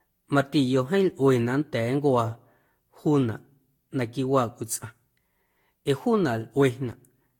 martillo jeeⁿ lꞌuenaꞌ nnda̱a̱ nncuaa juunaꞌ naquiiꞌ waaꞌcwii tsꞌaⁿ ee juunaꞌ lꞌuenaꞌ